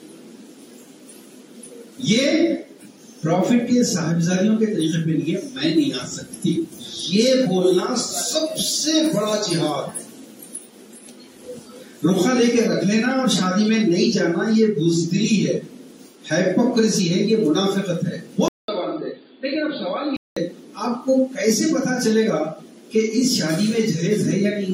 ये प्रॉफिट के साहबजादियों के तरीके पे लिए मैं नहीं आ सकती ये बोलना सबसे बड़ा जिहाद रुखा लेके रख लेना और शादी में नहीं जाना ये बुजदिली है हाइपोक्रेसी है ये मुनाफिकत है बोलो जबान से लेकिन अब सवाल ये है आपको कैसे पता चलेगा कि इस शादी में जहेज है या नहीं